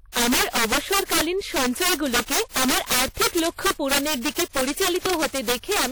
আমার অবসরকালীন সঞ্চয়গুলোকে আমার আর্থিক লক্ষ্য পূরণের দিকে পরিচালিত হতে দেখে